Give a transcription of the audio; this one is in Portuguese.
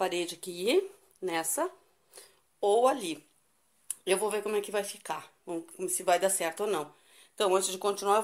parede aqui, nessa, ou ali. Eu vou ver como é que vai ficar, se vai dar certo ou não. Então, antes de continuar, eu